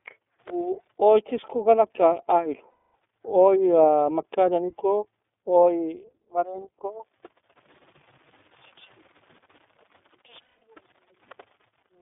Uu uoy tesko galgka ayru, uoy makada niko, uoy marea niko,